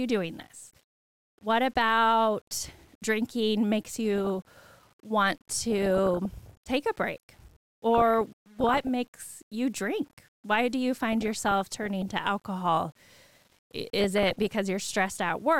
doing this? What about drinking makes you want to take a break? Or what makes you drink? Why do you find yourself turning to alcohol? Is it because you're stressed at